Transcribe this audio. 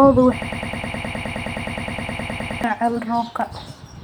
Lo'du waxay difaacaan roobka.